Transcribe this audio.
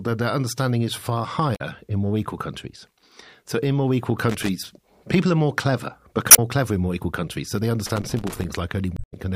Although their understanding is far higher in more equal countries. So in more equal countries, people are more clever, become more clever in more equal countries. So they understand simple things like only 1% can